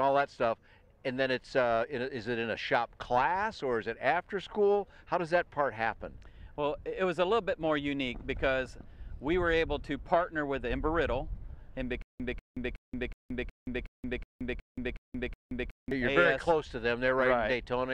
all that stuff, and then it's uh, in, is it in a shop class or is it after school? How does that part happen? Well, it was a little bit more unique because we were able to partner with Embry-Riddle and become You're AS. very close to them. They're right, right, in Daytona.